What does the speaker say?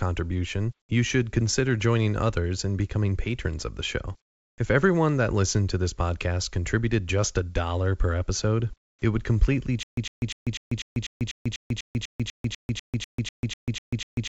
contribution, you should consider joining others and becoming patrons of the show. If everyone that listened to this podcast contributed just a dollar per episode, it would completely